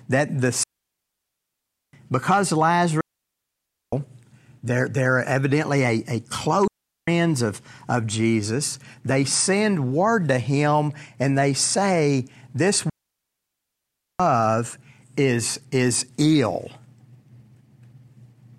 that the because Lazarus ill, they're, they're evidently a, a close friends of, of Jesus. They send word to him and they say, This love is, is ill.